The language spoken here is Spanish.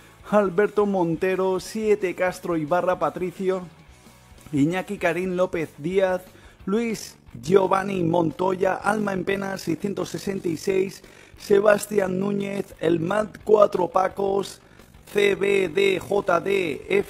Alberto Montero, 7 Castro y barra Patricio, Iñaki Karim López Díaz, Luis Giovanni Montoya, Alma en Pena 666, Sebastián Núñez, El Mad 4 Pacos, CBDJD,